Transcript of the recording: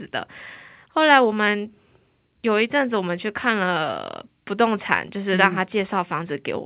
子的。后来我们有一阵子，我们去看了不动产，就是让他介绍房子给我